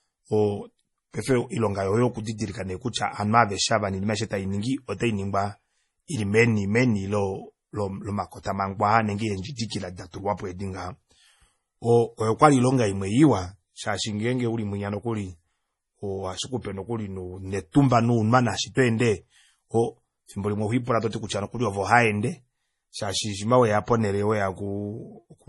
oo paife oilonga yoye okudidilika nee kutya aanhu aveshe aava noinima aishe tainingi ota iningwa ili meneni meni lomakotamango aa nenge leendjidikila edi datulwapo odo ngaha. Oo okwali oilonga imwe iwa shaashi ngenge uli munya nokuli ohashikupe nokuli netumba nounwa naashi tweende oo efimbo limwe oholipula nokuli toti kutya ove ohahende shaashi shima weya ponele weya okulonga